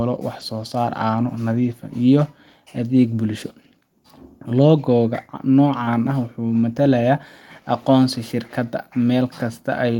wax-soo-saar caano nadiif ah, iyo adeeg bulsho. logo-ga noocan ah waxa uu matalaa aqoonsiga shirkadda meel kasta oo